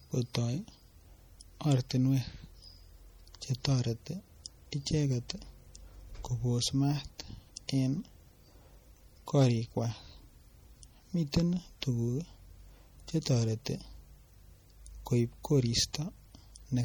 kotoi ortinwek che toreti icheket kipos mat en korikwai. Miten tukuk chetireti koip koristo